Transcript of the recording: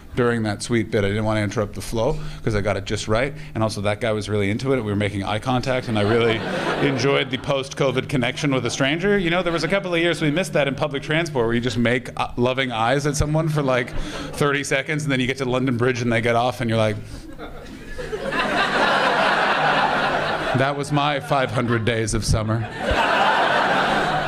during that sweet bit? I didn't want to interrupt the flow because I got it just right. And also, that guy was really into it. We were making eye contact, and I really enjoyed the post COVID connection with a stranger. You know, there was a couple of years we missed that in public transport where you just make uh, loving eyes at someone for like 30 seconds, and then you get to London Bridge and they get off, and you're like, that was my 500 days of summer.